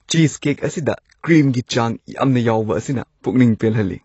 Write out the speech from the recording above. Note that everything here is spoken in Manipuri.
ꯆꯤꯁꯀꯦꯛ ꯑꯁꯤꯗ ꯀ꯭ꯔꯤꯝꯒꯤ ꯆꯥꯡ ꯌꯥꯝꯅ ꯌꯥꯎꯕ ꯑꯁꯤꯅ ꯄꯨꯛꯅꯤꯡ ꯄꯦꯜꯍꯜꯂꯤ ꯫